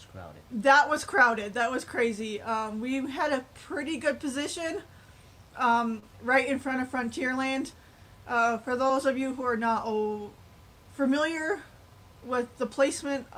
crowded. That was crowded. That was crazy. Um, we had a pretty good position um, right in front of Frontierland. Uh, for those of you who are not oh, familiar with the placement